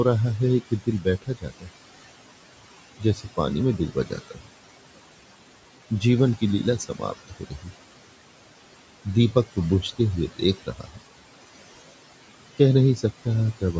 रहा है कि दिल बैठा जाता है जैसे पानी में डूबा जाता हूं जीवन की लीला समाप्त हो रही है दीपक को बुझते हुए देख रहा हूं कह नहीं सकता कब